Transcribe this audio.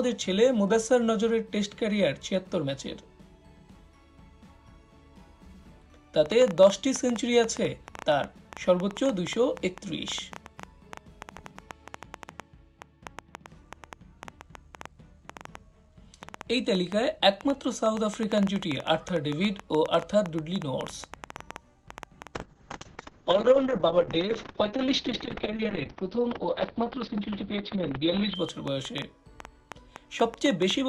ছেলে Mudassar নজরের test career ছিয়াত্তর ম্যাচের তাতে দশটি সেঞ্চুরি আছে তার সর্বোচ্চ দুশো একত্রিশ এই তালিকায় একমাত্র সাউথ আফ্রিকান জুটি আর্থার ডেভিড ও আর্থার ডুডলি নর্স অলরাউন্ডার বাবা ডেভ পঁয়তাল্লিশ টেস্টের ক্যারিয়ারে প্রথম ও একমাত্র সেঞ্চুরিটি পেয়েছিলেন বিয়াল্লিশ বছর বয়সে সবচেয়ে বেশি